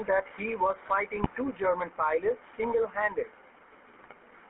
that he was fighting two German pilots single-handed.